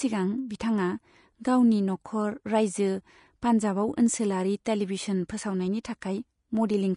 सिगां, बिथाङा गावनि नखर रायजो पान्जाबआव ओनसोलारि टेलिभिजन फोसावथायनि थाखाय मदेलिं